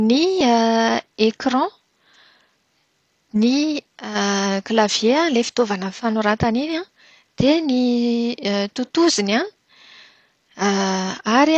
ny écran, ny clavier ilay fitaovana fanoratana iny an, dia ny totoziny ary